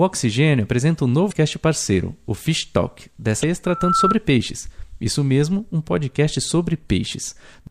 Oxigênio apresenta um novo podcast parceiro, o Fish Talk, dessa vez tratando sobre peixes. Isso mesmo, um podcast sobre peixes.